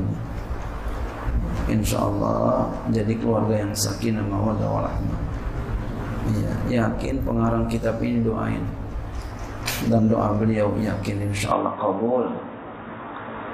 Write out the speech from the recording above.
ini. Insya Allah jadi keluarga yang sakinah mawaddah warahmah. Ya, yakin pengarang kitab ini doain dan doa beliau yakin insya Allah kabul.